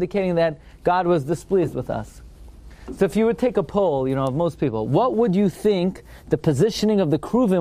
indicating that God was displeased with us. So if you would take a poll, you know, of most people, what would you think the positioning of the Kruvim